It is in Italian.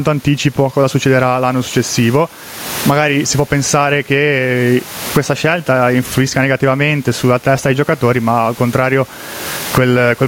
anticipo cosa succederà l'anno successivo. Magari si può pensare che questa scelta influisca negativamente sulla testa dei giocatori, ma al contrario quel, quel